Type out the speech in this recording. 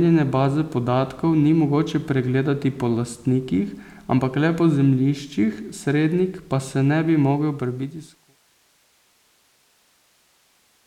omenjene baze podatkov ni mogoče pregledati po lastnikih, ampak le po zemljiščih, Srednik pa se ne bi mogel prebiti skozi vse posamične pogodbe.